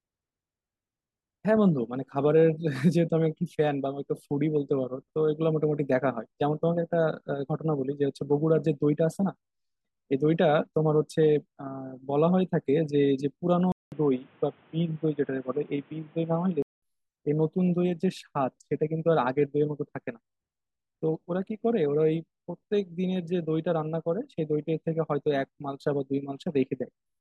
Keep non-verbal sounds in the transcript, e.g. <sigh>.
হ্যাঁ বন্ধু মানে খাবারের <laughs> যেহেতু আমি একটু ফ্যান বা আমি একটু ফুডি বলতে পারো তো এগুলো মোটামুটি দেখা হয় যেমন তোমাকে একটা আহ, ঘটনা বলি যে হচ্ছে বগুড়ার যে দইটা আছে না এই দইটা তোমার হচ্ছে আহ বলা হয়ে থাকে যে যে পুরানো যে দই বা বীজ দই যেটা বলে এই বীজ দই না হইলে এই নতুন দইয়ের যে স্বাদ সেটা কিন্তু আর আগের দইয়ের মতো থাকে না তো ওরা কি করে ওরা এই প্রত্যেক দিনের যে দইটা রান্না করে সেই দইটার থেকে হয়তো এক মালসা বা দুই মালসা রেখে দেয়